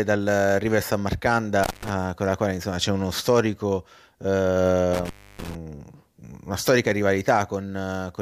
dal River San Marcanda, eh, con la quale insomma, c'è uno storico, ehm, una storica rivalità con, con